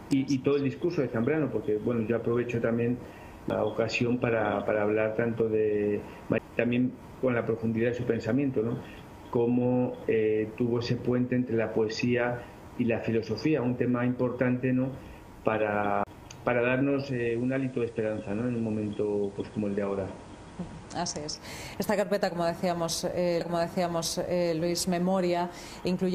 Y, todo el discurso de Zambrano, porque bueno, yo aprovecho también ocasión para, hablar tanto de María también con la profundidad de su pensamiento, ¿no? Cómo eh, tuvo ese puente entre la poesía y la filosofía, un tema importante, ¿no? Para, para darnos eh, un hálito de esperanza ¿no? en un momento pues, como el de ahora. Así es. Esta carpeta, como decíamos, eh, Luis, memoria, incluye